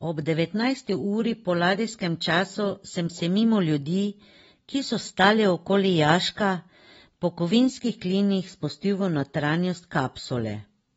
Ob devetnajsti uri po ladijskem času sem se mimo ljudi, ki so stali okoli jaška, po kovinskih klinih spustil v notranjost kapsule.